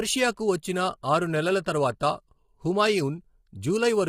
పర్షియాకు వచ్చిన ఆరు నెలల తర్వాత, హుమాయూన్ జూలై